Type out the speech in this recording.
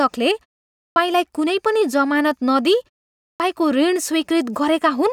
तपाईँलाई कुनै पनि जमानत नदिई तपाईँको ऋण स्वीकृत गरेका हुन्?